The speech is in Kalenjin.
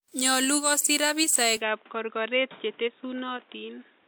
Nyolu koosir abisaaekaab korkoret chetesunotin